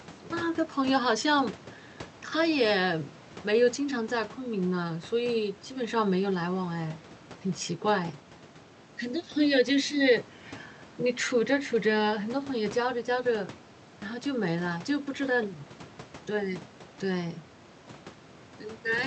那个朋友好像他也没有经常在昆明呢，所以基本上没有来往，哎，很奇怪。很多朋友就是你处着处着，很多朋友交着交着，然后就没了，就不知道哪对对本来